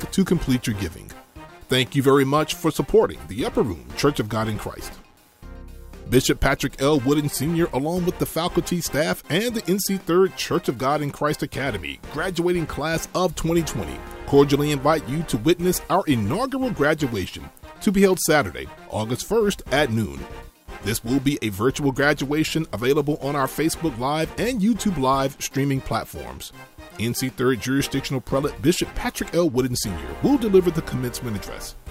to complete your giving. Thank you very much for supporting the Upper Room Church of God in Christ. Bishop Patrick L. Wooden Sr., along with the faculty, staff, and the NC 3rd Church of God in Christ Academy, graduating class of 2020, cordially invite you to witness our inaugural graduation to be held Saturday, August 1st at noon. This will be a virtual graduation available on our Facebook Live and YouTube Live streaming platforms. NC 3rd Jurisdictional Prelate Bishop Patrick L. Wooden Sr. will deliver the commencement address